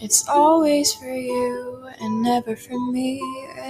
It's always for you and never for me, and